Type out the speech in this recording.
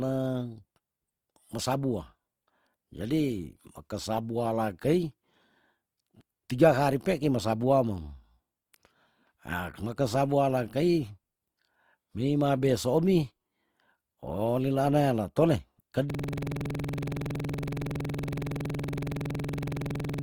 mesabua jadi mekesebua lakei tiga hari pe kima sabua mong ah kemeke sebua lakei meima besomi oh leilanaya latole kedi